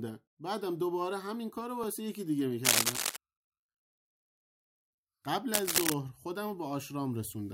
بعدم دوباره همین کار رو واسه یکی دیگه میکردن قبل از ظهر خودم رو به آشرام رسوندم